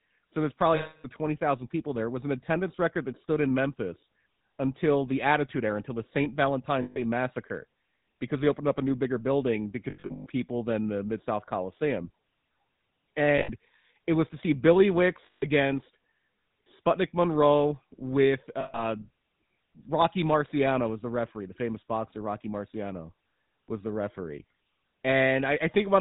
so there's probably 20,000 people there it was an attendance record that stood in Memphis until the attitude era until the St. Valentine's Day massacre because they opened up a new bigger building that could fit more people than the Mid-South Coliseum and it was to see Billy Wicks against Sputnik Monroe with uh, Rocky Marciano was the referee. The famous boxer Rocky Marciano was the referee. And I, I think it wound